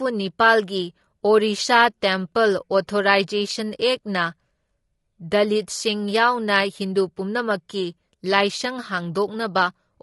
ꯅꯤꯄꯥꯜꯒꯤ Orissa temple authorization ꯑꯦꯛꯠꯅ ꯗꯂꯤꯠꯁꯤꯡ ꯌꯥꯎꯅ ꯍꯤꯟꯗꯨ ꯄꯨꯝꯅꯃꯛꯀꯤ ꯂꯥꯏꯁꯪ ꯍꯥꯡꯗꯣꯛꯅꯕ